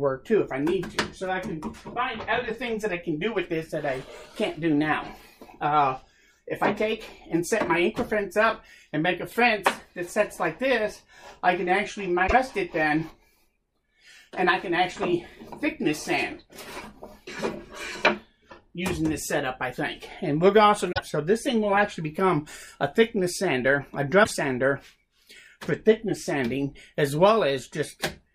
work too if I need to. So I can find other things that I can do with this that I can't do now. Uh, if I take and set my Incra fence up and make a fence that sets like this, I can actually micro adjust it then and I can actually thickness sand using this setup, I think. And we're also going up. So this thing will actually become a thickness sander, a drum sander for thickness sanding, as well as just